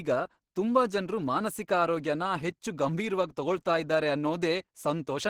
ತುಂಬಾ ಜನ್ರು ಮಾನಸಿಕ ಆರೋಗ್ಯನ ಹೆಚ್ಚು ಗಂಭೀರ್ವಾಗ್ ತಗೊಳ್ತಾ ಇದಾರೆ ಅನ್ನೋದೇ ಸಂತೋಷ